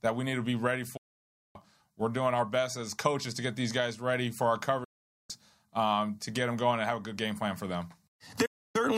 that we need to be ready for. we're doing our best as coaches to get these guys ready for our coverage um, to get them going and have a good game plan for them. There certainly